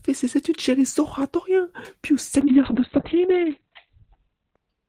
fait ses études chez les Oratoriens, puis au séminaire de Saint-Irénée.